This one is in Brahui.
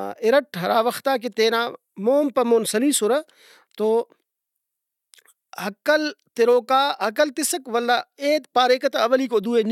اِرٹ ہرا وختا کہ تینا مون پہ مون سلیسرہ تو ہکل تروکا ہکل تسکہ ولدا اید پاریکہ تہ اولیکو دُو ئے